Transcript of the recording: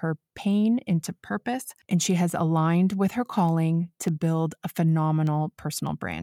her pain into purpose and she has aligned with her calling to build a phenomenal personal brand.